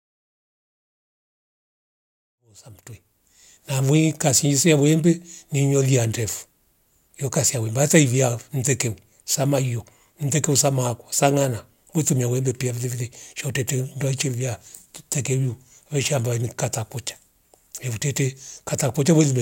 kwa inkili yeusa au mkasi uliawo samtwe na mvwi kasinzia wembe ni welia ndefu ni ukasi ya wembe hata ivia nvekeu samario nveku usamakwa sangana wetumia wembe pia vilevile shau tete u ndwaichovya tutekenyu maisha ambaya ni kuta kucha hevitete kata kucha